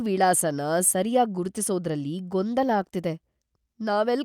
ವಿಳಾಸನ ಸರ್ಯಾಗ್‌ ಗುರ್ತಿಸೋದ್ರಲ್ಲಿ ಗೊಂದಲ ಆಗ್ತಿದೆ. ನಾವೆಲ್ಲ್‌